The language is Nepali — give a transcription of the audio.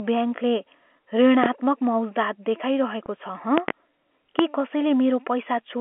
ब्याङ्कले ऋणात्मक मौज्दात देखाइरहेको छ हँ? के कसैले मेरो पैसा